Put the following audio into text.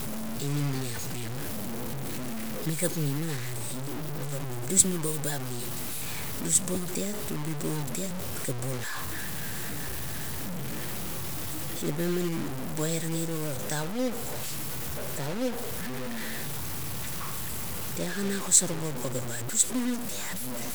uniap, migapmim are dusming bo kibam mi, dusbeng tiat ubi bung tiat ga bula. leba man buairang iro tavuk, tauk talagan ogosor buong pagea ba, dusbuongit tiat.